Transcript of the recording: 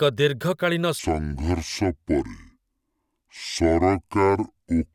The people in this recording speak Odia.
ଦୀର୍ଘକାଳୀନ ସଂଘର୍ଷ ପରେ, ସରକାର